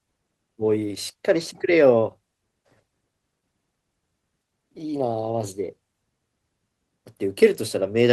もういい、しっかりしてくれよ。いいなあ、マジで。だって受けるとしたら命